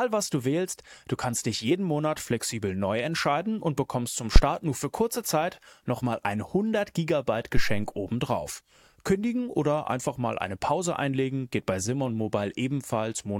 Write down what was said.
was du wählst, du kannst dich jeden Monat flexibel neu entscheiden und bekommst zum Start nur für kurze Zeit nochmal ein 100 GB Geschenk obendrauf. Kündigen oder einfach mal eine Pause einlegen geht bei Simon Mobile ebenfalls